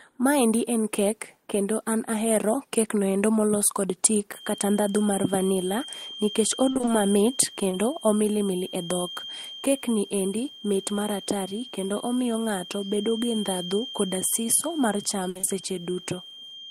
Maendi en kek, kendo an ahero kek no endo molos kod tik kata ndhadhu mar vanila nikech odum mamit kendo, omilimili e dhok. Kekni endi endi mit mar atari kendo omiyo ng'ato bedo gi ndhadhu koda siso mar chame seche duto